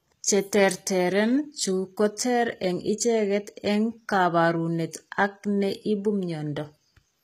Che terteren chu ko teer eng' icheket eng' kaabarunet ak ne ibu mnyando.